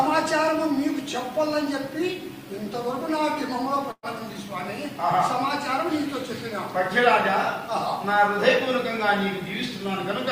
సమాచారము మీకు చెప్పాలని చెప్పి ఇంతవరకు నా కిమంలో ప్రారంభించి స్వామి సమాచారం నీతో చెప్పిన పక్షిరాజా నా హృదయపూర్వకంగా నీకు జీవిస్తున్నాను కనుక